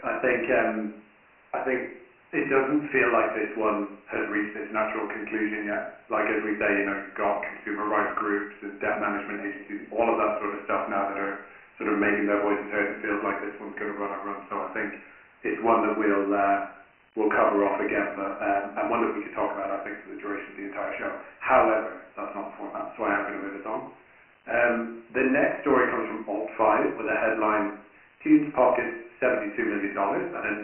i think um I think it doesn't feel like this one has reached its natural conclusion yet. Like, as we say, you know, you've got consumer rights groups and debt management agencies and all of that sort of stuff now that are sort of making their voices heard. And it feels like this one's going to run and run. So I think it's one that we'll. Uh, we'll cover off again, but um, and one that we could talk about, I think, for the duration of the entire show. However, that's not the format, so I am going to move us on. Um, the next story comes from AltFi with a headline Thunes pockets $72 million at